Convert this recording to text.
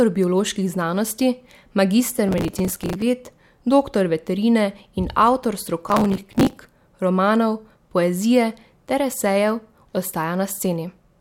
bioloških znanosti, magister medicinskih ved, doktor veterine in avtor strokovnih knjig, romanov, poezije ter esejev, ostaja na sceni.